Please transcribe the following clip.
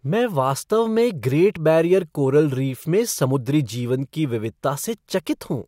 मैं वास्तव में ग्रेट बैरियर कोरल रीफ़ में समुद्री जीवन की विविधता से चकित हूँ।